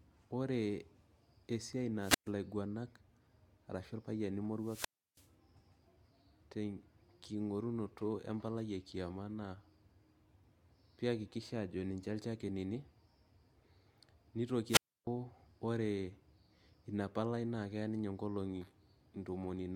Ore esiai ilainguanak arashu irpayiani moruak tenking'orunoto empalai e kiama pee iakikisha ajo ninche ilchakenini nitoki ore ina palai naa keeya ninye nkolong'i ntomoni